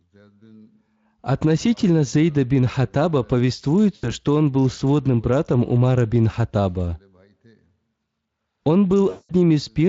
Относительно Зейда бин Хатаба повествуется, что он был сводным братом Умара бин Хатаба. Он был одним из